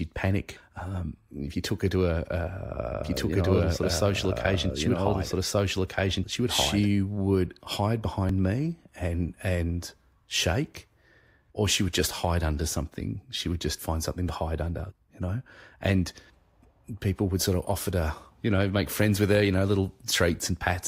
panic. Um, if you took her to a, a, you know, a little sort of social occasion, she would hide. She would hide behind me and, and shake, or she would just hide under something. She would just find something to hide under, you know? And people would sort of offer to you know, make friends with her, you know, little treats and pats